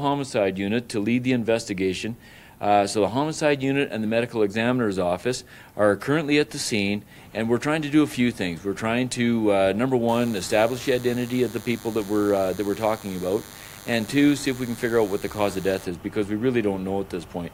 homicide unit to lead the investigation, uh, so the homicide unit and the medical examiner's office are currently at the scene, and we're trying to do a few things. We're trying to, uh, number one, establish the identity of the people that we're uh, that we're talking about, and two, see if we can figure out what the cause of death is because we really don't know at this point.